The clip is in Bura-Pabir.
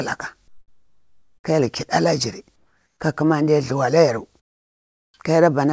daklaka kayar kida la jir i ka kumande thulayani ya rabbana